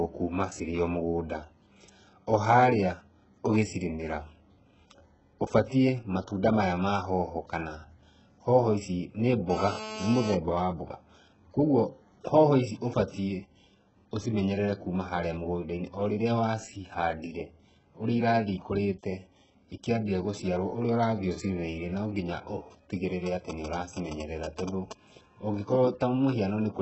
kuuma cirĩ omũgũnda, oharĩa ũgĩcirĩmĩra, ũbatie matunda maya mahoho kana hoho ici nĩ mũthemba wa mboga ,kũoguo hoho ici cibatiĩ ũcimenyerere kuuma harĩa mũgũndainĩ orĩrĩa wacihandire oũrĩa ũrathii cikũrĩte, ikĩambia gũciarwo, ũrĩa ũrathii ũcimeneyereire, nonginya ũtigĩrĩre atĩ nĩũracimenyerera tondũ ũngĩkorwo ta rĩũ mũhiano